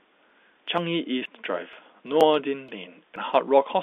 Changi East Drive Noordin Lane and Hard Rock